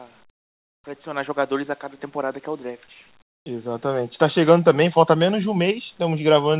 adicionar jogadores a cada temporada que é o draft. Exatamente. Está chegando também, falta menos de um mês. Estamos gravando